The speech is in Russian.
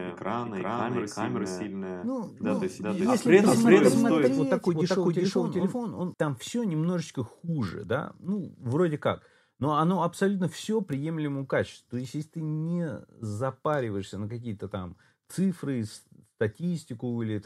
экрана, и камера сильная. Ну, да, то есть, а если а при этом посмотреть, стоит... вот такой дешевый телефон, он там все немножечко хуже, да, ну, вроде как. Но оно абсолютно все приемлемому качеству. То есть, если ты не запариваешься на какие-то там цифры, статистику или